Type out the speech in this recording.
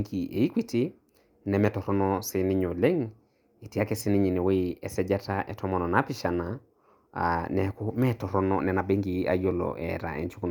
eiquity nemetorono sininye oleng eti ake sininye ineweuji esajata etomon onapishana aa niaku metorono niaku nena benki ayiolo eata enchukunoto